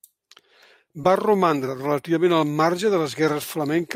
Va romandre relativament al marge de les guerres flamenques